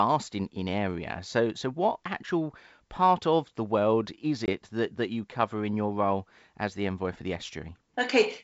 vast in, in area. So, so what actual part of the world is it that, that you cover in your role as the envoy for the estuary? Okay,